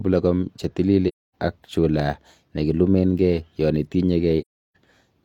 kiplogom chetililen ak chulaa nekilumengee yon itinyegee